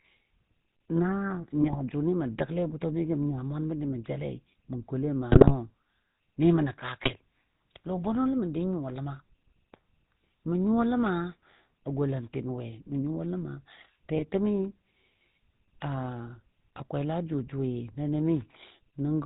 Na n nya jʊnɨ mən dəgle bʊtɔ məndi gəmi nya mwan məndi mən jale, mə kole mano mi mənə kaa kel. Lɔbwenlən məndi nyuwa ləma. Mən nyuwa ləma a gɔlatin we? Mə nyuwa ləma tɛtɛmi a kwel a jʊjʊi nemi nəngɔ